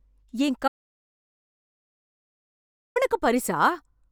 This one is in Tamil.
என் அவனுக்கு பரிசா?